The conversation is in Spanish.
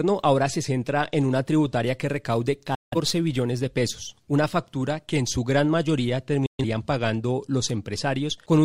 ahora se centra en una tributaria que recaude 14 billones de pesos, una factura que en su gran mayoría terminarían pagando los empresarios, con